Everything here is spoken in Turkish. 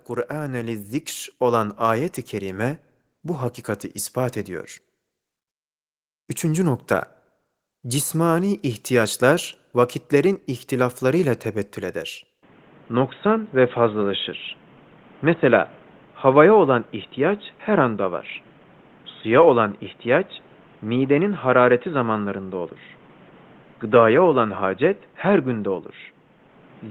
الْقُرْآنَ لِذِّكْرِ olan ayet-i kerime bu hakikati ispat ediyor. Üçüncü nokta, cismani ihtiyaçlar vakitlerin ihtilaflarıyla tebettül eder. Noksan ve fazlalaşır. Mesela havaya olan ihtiyaç her anda var. Suya olan ihtiyaç midenin harareti zamanlarında olur. Gıdaya olan hacet her günde olur. Ziyaya